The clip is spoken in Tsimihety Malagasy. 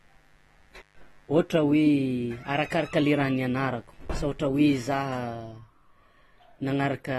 Ohatra hoe arakaraka le raha nianarako sa ohatra hoe zaha nagnaraka